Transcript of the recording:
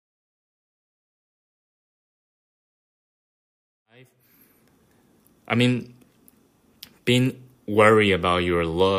compared with the things that you really want to achieve in your life. I mean, being worried about your looks